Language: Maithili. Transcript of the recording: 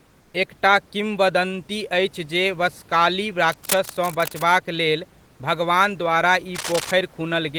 एकटा किंवदन्ती अछि जे बशकाली राक्षससँ बचबाक लेल भगवान द्वारा ई पोखरि खुनल